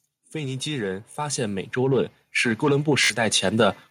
腓尼基人发现美洲论是哥伦布时代前的